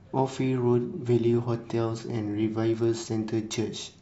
Ophir Road Value hotels and Revival Centre Church